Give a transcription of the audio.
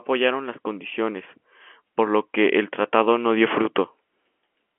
apoyaron las condiciones, por lo que el tratado no dio fruto.